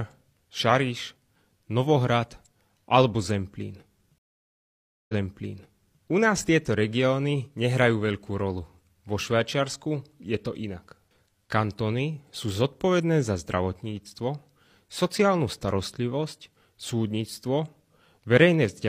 Šariš, Novohrad alebo Zemplín. U nás tieto regióny nehrajú veľkú rolu. Vo Švajčiarsku je to inak. Kantony sú zodpovedné za zdravotníctvo, sociálnu starostlivosť, súdnictvo verejné